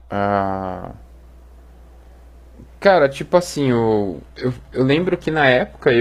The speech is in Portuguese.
Ah, Cara, tipo assim, eu, eu, eu lembro que na época eu